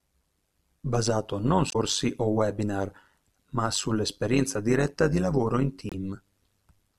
Basato non corsi o webinar ma sull'esperienza diretta di lavoro in team.